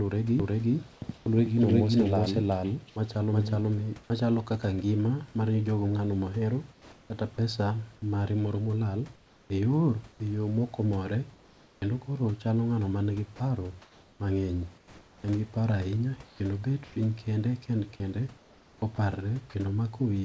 gi gino moselal machalo kaka ngima mar ni jogo ng'ano mohero kata pesa mare moro molal eyor e yoo mok ok omore. kendo koro chalo ng'ano manigi paro mang'eny. En gi paro ahinya kendo obet piny kende, ka en kende koparore kendo omako wiye